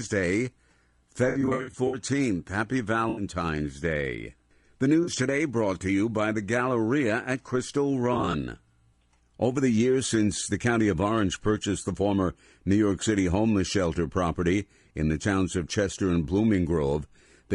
Tuesday, February 14th. Happy Valentine's Day. The news today brought to you by the Galleria at Crystal Run. Over the years since the County of Orange purchased the former New York City homeless shelter property in the towns of Chester and Blooming Grove,